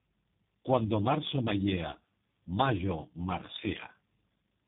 Cuando marzo mayea, mayo marcea.